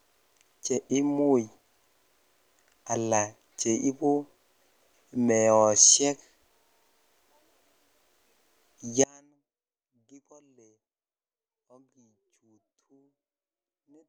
cheimuch alan cheibu meosiek yon kibale akijutu